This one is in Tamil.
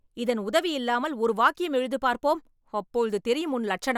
இதன் உதவி இல்லாமல் ஒரு வாக்கியம் எழுது பார்ப்போம்.. அப்பொழுது தெரியும் உன் லட்சணம்